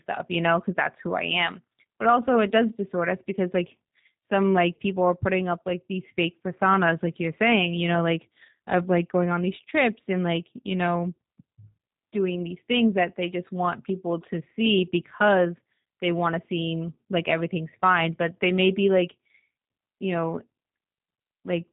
stuff, you know, because that's who I am. But also, it does distort us because, like, some like people are putting up like these fake personas, like you're saying, you know, like, of like going on these trips and like, you know, doing these things that they just want people to see because they want to seem like everything's fine, but they may be like, you know, like